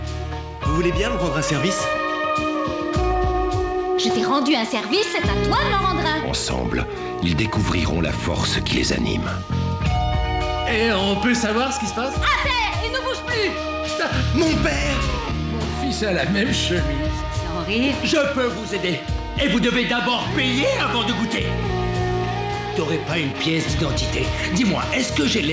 Vous voulez bien me rendre un service Je t'ai rendu un service, c'est à toi de me rendre un. Ensemble, ils découvriront la force qui les anime. Et on peut savoir ce qui se passe À terre, il ne bouge plus Mon père Mon fils a la même chemise. Sans rire. Je peux vous aider. Et vous devez d'abord payer avant de goûter. T'aurais pas une pièce d'identité Dis-moi, est-ce que j'ai l'air